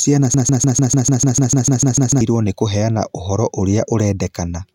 ciana magĩrĩirũo nĩ kũheana ũhoro ũrĩa ũrendekana.